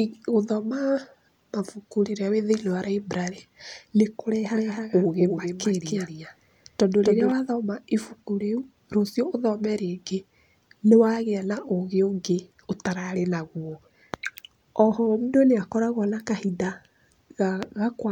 Gũthoma mabuku rĩrĩa wĩ thĩinĩ library nĩ kũrehaga ũũgĩ makĩria. Tondũ rĩrĩa wathoma ibuku rĩu, rũciũ ũthome rĩngĩ, nĩ wagĩa na ũũgĩ ũngĩ ũtararĩ naguo. Oho mũndũ nĩakoragwo na kahinda ga kwaga